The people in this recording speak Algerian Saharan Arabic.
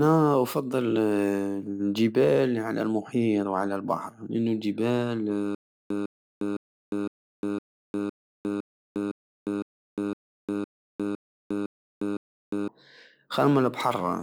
أنا أفضل الجبال على المحيط وعلى البحر لأنو الجبال خيرمن البحر